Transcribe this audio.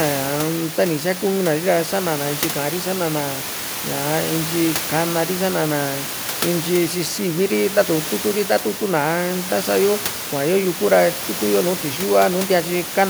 ña tani kisía kumí na ri sanana ntyi ka´an ri sanana ñaa ntyi kána´ri sanana intyi sisivi´ri tatu´n tutu ri tá tutú na ta sáa yo kuayo yuku ra tutu yo nùù tixu a nùù ntiatyi kana